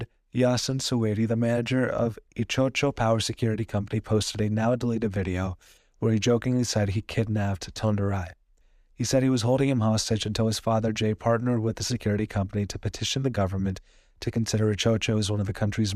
Yasin Suwedi, the manager of Ichocho Power Security Company, posted a now deleted video where he jokingly said he kidnapped Tondurai. He said he was holding him hostage until his father, Jay, partnered with the security company to petition the government to consider Ichocho as one of the country's